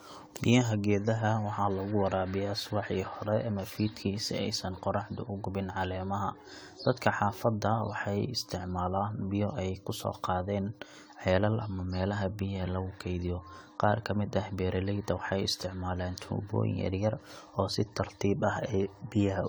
Biyaha geedaha waxa lagu waraabiyaa subaxii hore ama fiidkii si aysan qorraxdu u gubin caleemaha. Dadka xaafadda waxay isticmaalaan biyo ay ka soo qaadeen ceelal ama meelaha biyaha lagu kaydiyo. Qaar ka mid ah beeraleyda waxay isticmaalaan tuubooyin yaryar oo si tartiib ah biyaha